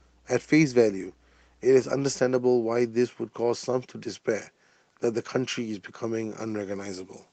at face value IT is understandable why this would cause some to despair that the country is becoming unrecognisable